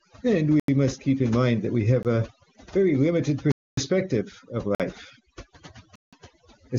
And we must keep in mind that we have a very limited perspective of life,